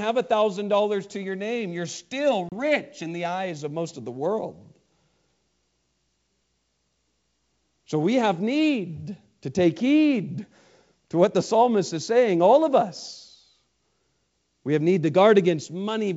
have $1,000 to your name. You're still rich in the eyes of most of the world. So we have need to take heed to what the psalmist is saying, all of us. We have need to guard against money